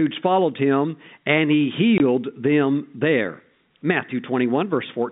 followed him, and he healed them there. Matthew 21, verse